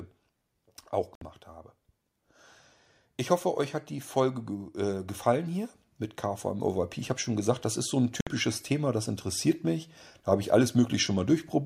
auch gemacht habe. Ich hoffe, euch hat die Folge ge äh, gefallen hier mit KVM over IP. Ich habe schon gesagt, das ist so ein typisches Thema, das interessiert mich. Da habe ich alles Mögliche schon mal durchprobiert.